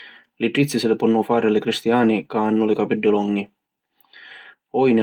Li trizzi si li ponnu fari li cristiani ca hannu li capiddi longhi. Oji, nni